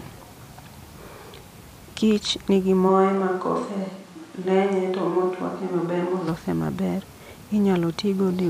kich nigi moye ma kose lenye to mochwake maber molose maber. Inyalo ti godo e